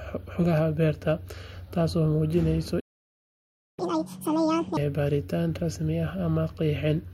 tas oo mujinaya in ee sameyan